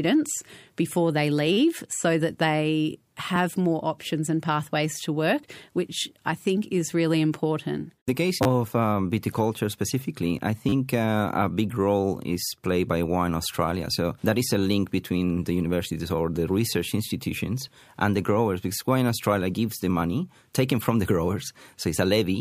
students before they leave so that they have more options and pathways to work, which I think is really important. The case of um, viticulture specifically, I think uh, a big role is played by Wine Australia. So that is a link between the universities or the research institutions and the growers, because Wine Australia gives the money taken from the growers, so it's a levy